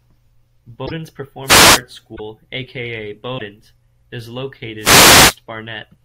Bodens Performing Arts School, aka Bodens, is located in East Barnet.